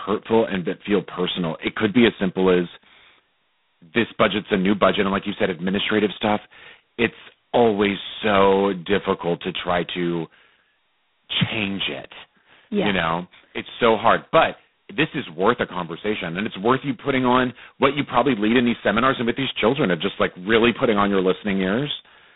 hurtful and that feel personal it could be as simple as this budget's a new budget and like you said administrative stuff it's always so difficult to try to change it. Yes. You know, it's so hard. But this is worth a conversation and it's worth you putting on what you probably lead in these seminars and with these children of just like really putting on your listening ears